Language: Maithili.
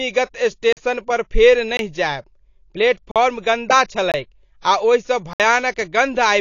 भूमिगत स्टेशनपर फेर नहि जायब। प्लेटफॉर्म गन्दा छलैक आ ओहिसँ भयानक गन्ध आबि